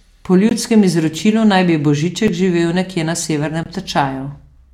Po ljudskem izročilu naj bi Božiček živel nekje na Severnem tečaju.